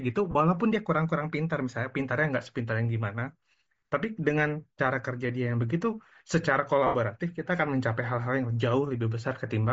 gitu, walaupun dia kurang-kurang pintar, misalnya pintarnya nggak sepintar yang gimana, tapi dengan cara kerja dia yang begitu, secara kolaboratif kita akan mencapai hal-hal yang jauh lebih besar ketimbang